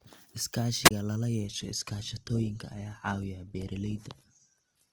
Iskaashiga lala yeesho iskaashatooyinka ayaa caawiya beeralayda.